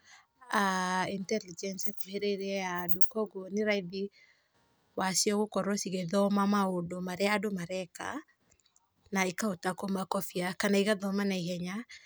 Intelligence ĩkuhĩrĩirie ya andũ, kwoguo nĩ raithi wacio gũkorwo igĩthoma maũndũ marĩa andũ mareka na ĩkahota kũmakobia kana ĩgathoma na ihenya